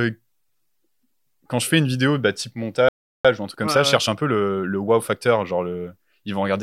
quand je fais une vidéo de bah, type montage ou un truc comme ça, je cherche un peu le, le wow factor, genre le, ils vont regarder